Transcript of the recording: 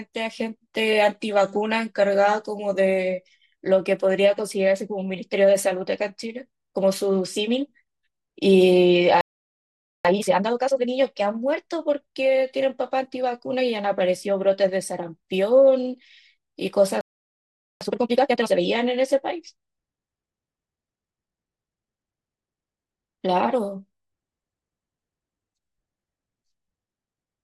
a gente antivacuna encargada como de lo que podría considerarse como un Ministerio de Salud acá en Chile, como su símil y ahí se han dado casos de niños que han muerto porque tienen papá antivacuna y han aparecido brotes de sarampión y cosas súper complicadas que antes no se veían en ese país. Claro.